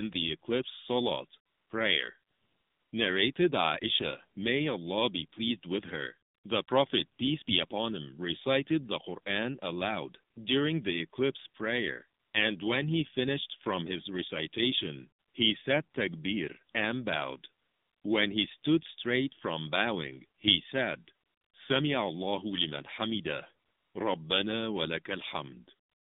in the eclipse salat, prayer. Narrated Aisha, may Allah be pleased with her. The Prophet, peace be upon him, recited the Quran aloud during the eclipse prayer, and when he finished from his recitation, he said takbir and bowed. When he stood straight from bowing, he said, Allahu liman hamida, Rabbana wa ولك hamd.